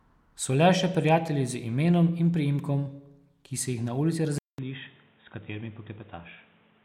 So le še prijatelji z imenom in priimkom, ki se jih na ulici razveseliš, s katerimi poklepetaš.